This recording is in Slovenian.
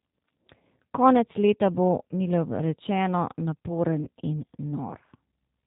Konec leta bo, milo rečeno, naporen in nor.